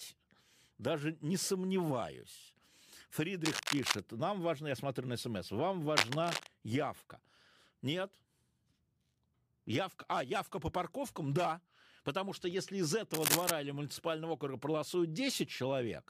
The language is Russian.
даже не сомневаюсь. Фридрих пишет, нам важна, я смотрю на смс, вам важна явка. Нет. Явка, а, явка по парковкам, да. Потому что если из этого двора или муниципального округа проголосуют 10 человек,